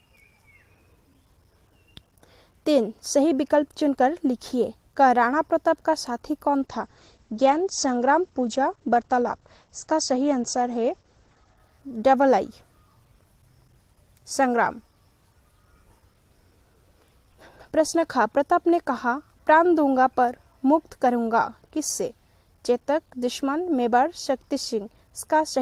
तीन सही विकल्प चुनकर लिखिए का राणा प्रताप का साथी कौन था ज्ञान संग्राम पूजा वार्तालाप इसका सही आंसर है डबल आई संग्राम प्रश्न खा प्रताप ने कहा प्राण दूंगा पर मुक्त करूंगा किससे चेतक दुश्मन मेवाड़ शक्ति सिंह इसका सही